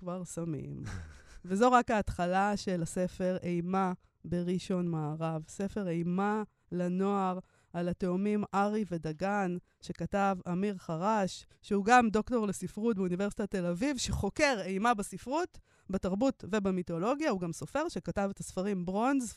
כבר סמים. וזו רק ההתחלה של הספר אימה בראשון מערב, ספר אימה לנוער. על התאומים ארי ודגן, שכתב אמיר חרש, שהוא גם דוקטור לספרות באוניברסיטת תל אביב, שחוקר אימה בספרות, בתרבות ובמיתולוגיה. הוא גם סופר שכתב את הספרים ברונז,